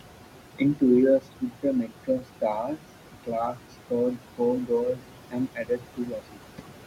In two years with the MetroStars, Clark scored four goals and added two assists.